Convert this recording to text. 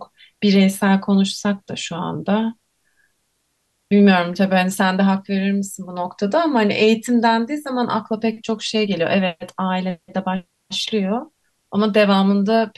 bireysel konuşsak da şu anda. Bilmiyorum tabii hani sen de hak verir misin bu noktada ama hani eğitim dendiği zaman akla pek çok şey geliyor. Evet ailede başlıyor ama devamında